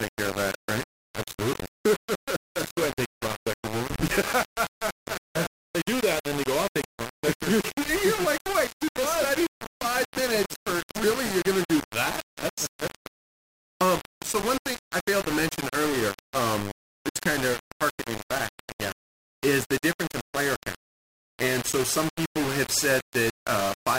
take care of that, right? Absolutely. Just go ahead and take the prospector, will you? they do that, and then they go, "I'll take the prospector." and you're like, "Wait, you just what? studied for five minutes for really? You're gonna do that? That's right. um." So one thing I failed to mention earlier, um, it's kind of harkening back, I guess, is the difference in player count. And so some people have said that uh, five